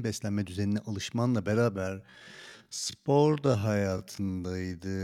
beslenme düzenine alışmanla beraber spor da hayatındaydı.